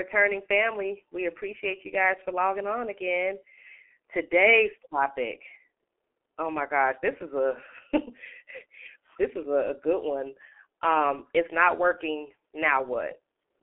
returning family, we appreciate you guys for logging on again. Today's topic. Oh my gosh, this is a this is a, good one. Um, it's not working. Now what?